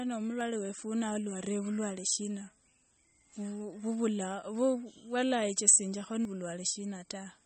omulwale wefu uno alwalire bulwale shina bu bubula bu bwalechesinjekho ni bulwale shina ta,